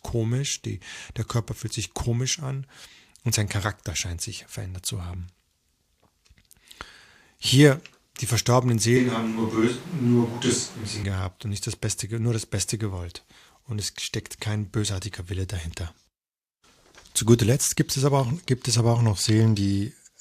komisch. Die, der Körper fühlt sich komisch an und sein Charakter scheint sich verändert zu haben. Hier, die verstorbenen Seelen haben nur, Böse, nur Gutes im Sinn gehabt und nicht das Beste, nur das Beste gewollt. Und es steckt kein bösartiger Wille dahinter. Zu guter Letzt gibt es aber auch, gibt es aber auch noch Seelen, die